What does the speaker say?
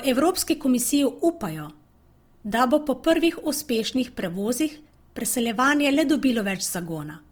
evropski komisiji upajo, da bo po prvih uspešnih prevozih preseljevanje le dobilo več zagona.